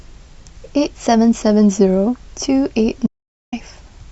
eight seven seven zero two eight five